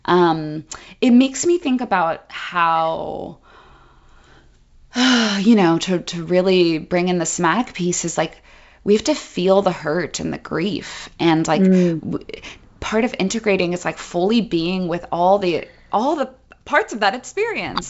um it makes me think about how you know, to to really bring in the smack piece is like we have to feel the hurt and the grief and like mm. w- part of integrating is like fully being with all the all the parts of that experience.